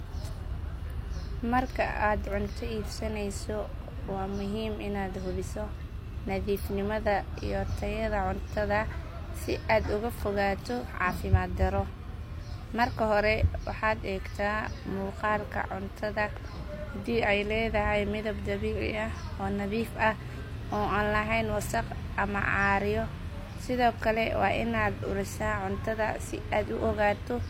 Marka aad cunto iibsaneyso waa muhiim inaad hubiso nadiifnimada iyo tayada cuntada si aad uga fogaato caafimaad darro. Marka hore waxaad eegtaa muuqaalka cuntada haddii ay leedahay midab dabiici ah oo nadiif ah oo aan lahayn wasakh ama caaryo. Sidoo kale waa inaad urisaa cuntada si aad u ogaato